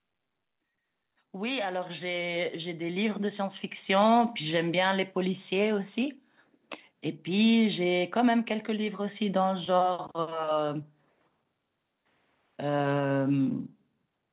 Oui, alors j'ai j'ai des livres de science-fiction, puis j'aime bien les policiers aussi. Et puis, j'ai quand même quelques livres aussi dans le genre, euh, euh,